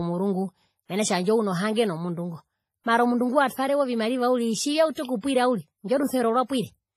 komurungu mena rokutja handje uno hange nomundu ngo tjiwatwarewa ovimariva uriri tjivyautu okuyanda uriri handje orusuvero rwapwire